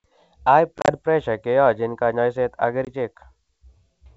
High blood pressure keyachin kanyaiset ak kerichek